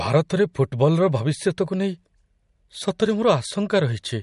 ଭାରତରେ ଫୁଟବଲର ଭବିଷ୍ୟତକୁ ନେଇ ସତରେ ମୋର ଆଶଙ୍କା ରହିଛି।